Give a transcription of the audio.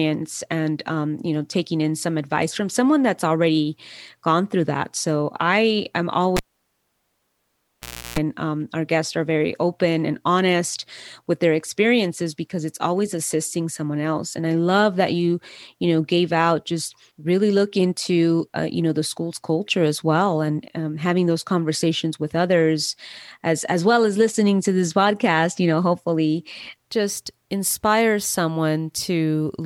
and um, you know taking in some advice from someone that's already gone through that so i am always when um, our guests are very open and honest with their experiences because it's always assisting someone else and i love that you you know gave out just really look into uh, you know the school's culture as well and um, having those conversations with others others as as well as listening to this podcast you know hopefully just inspire someone to